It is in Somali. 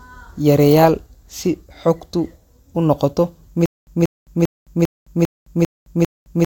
buug-yareyaal si xogtu u noqoto mid